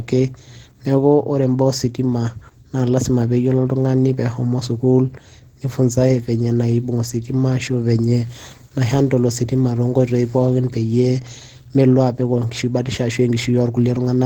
ake neeku ore imbaa ositima naa lasima peyiolo oltung'ani pehomo sukul nifunzae venye enaibung ositima ashu venye nai handle ositima tonkoitoi pookin peyie melo apik kon enkishui batisho ashu enkishui orkulie tung'anak